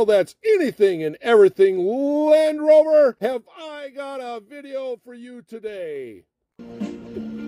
that's anything and everything Land Rover. Have I got a video for you today?